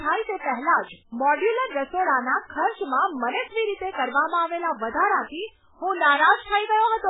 થાય તે પહેલાં જ મોડ્યુલર રસોડાના ખર્ચમાં મનસ્વી રીતે કરવામાં આવેલા વધારાથી હું નારાજ થઈ ગયો હતો.